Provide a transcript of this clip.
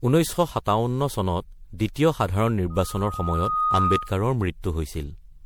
১৯৫৭ চনত দ্বিতীয় সাধাৰণ নিৰ্বাচনৰ সময়ত, আম্বেদকাৰৰ মৃত্যু হৈছিল।